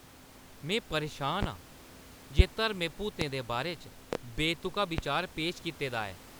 में परेशान आं जे धर्में भूतें दे बारे च बेतुका बिचार पेश कीते दा ऐ।